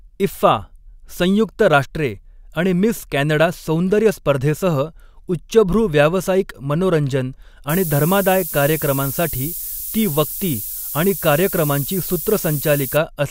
IIFA, संयुक्त राष्ट्रे आणि मिस कॅनडा सौंदर्यस्पर्धेसह, उच्चभ्रू व्यावसायिक, मनोरंजन आणि धर्मादाय कार्यक्रमांसाठी ती वक्ती आणि कार्यक्रमांची सूत्रसंचालिका